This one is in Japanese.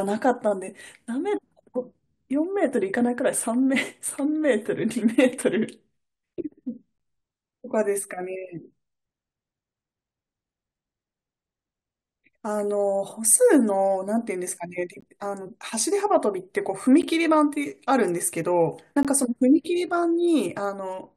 ゃなかったんで、何メートル、よんメートルいかないくらい、3メ、3メートル、2メートルとかですかね。あの、歩数の、なんていうんですかね、りあの、走り幅跳びってこう、踏切板ってあるんですけど、なんかその踏切板に、あの、